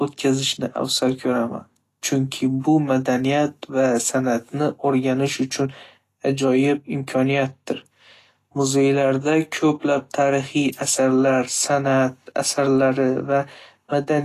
o'tkazishni afzal ko'raman, chunki bu madaniyat va san'atni o'rganish uchun ajoyib imkoniyatdir. Muzeylarda ko'plab tarixiy asarlar, san'at asarlari va madaniy